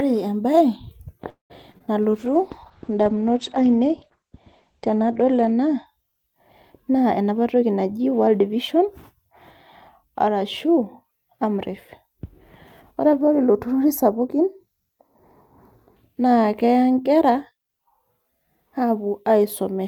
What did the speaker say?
Ore embaye nalotu indamunot ainei tenadol ena naa enapa toki naji world vision arashu AMREF ore apa lelo turruri sapukin naa keya inkera aapuo aisomesha